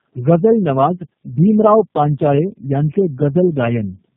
ग़झलनवाज भीमराव पांचाळे यांचे गझल गायन.